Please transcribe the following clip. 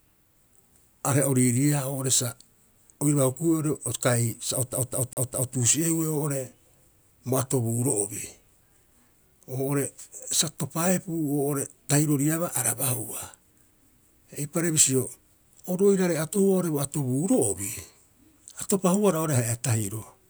areha o riiriiaa oo'ore sa oiraba hukuhue oo'ore o tahii sa o tuutuusi'ehue oo'ore bo atobuuro'obi, oo'ore sa topaepuu oo'ore tahiroriaba arabahua. Eipare bisio oru oiraarei atohua oo'ore bo atobuuro'obi, a topahuara oo'ore ahe'a tahiro